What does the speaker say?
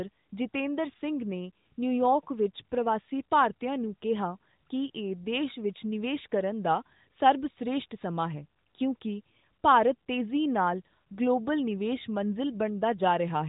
ਜਿਤੇਂਦਰ ਸਿੰਘ ਨੇ ਨਿਊਯਾਰਕ ਵਿੱਚ ਪ੍ਰਵਾਸੀ ਭਾਰਤੀਆਂ ਨੂੰ ਕਿਹਾ ਕਿ ਇਹ ਦੇਸ਼ ਵਿੱਚ ਨਿਵੇਸ਼ ਕਰਨ ਦਾ ਸਰਬਸ਼੍ਰੇਸ਼ਠ ਸਮਾਂ ਹੈ, ਕਿਉਂਕਿ ਭਾਰਤ ਤੇਜ਼ੀ ਨਾਲ ਗਲੋਬਲ ਨਿਵੇਸ਼ ਮੰਜ਼ਿਲ ਬਣਦਾ ਜਾ ਰਿਹਾ